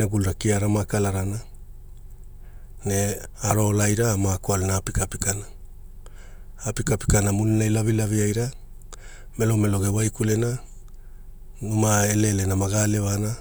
inagulura kiara ma kalarana ne aro ola aira amako alina a pikapikana apikapikana mulinai lavilavi aira melomelo gewaikulena numa ele elena maga alevana